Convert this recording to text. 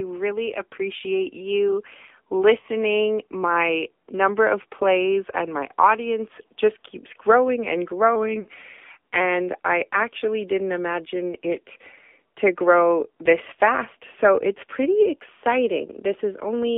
really appreciate you listening. My number of plays and my audience just keeps growing and growing. And I actually didn't imagine it to grow this fast. So it's pretty exciting. This is only